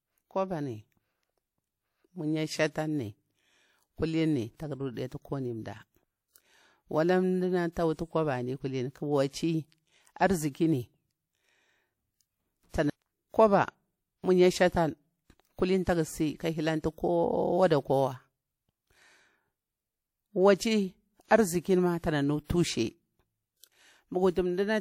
Kubani nmunya shatani kulim taƙu ruɗeɗi kuwani nɗah, walah ndanata wutu kubani kulini wachi arzikini, kubah nmunya shatan kulini tak si ka hilanti kawa da kowa, wachi arzikin mah tana nu tushe magu wutu ndanati